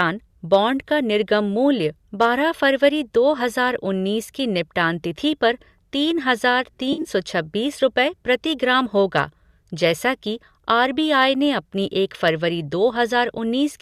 bond का निर्गम मूल्य बारह फरवरी दो हजार उन्नीस की निपटान तिथि पर तीन हजार तीन सौ छब्बीस रूपये प्रति ग्राम होगा, जैसा कि आर बी आई ने अपनी एक फरवरी दो हजार उन्नीस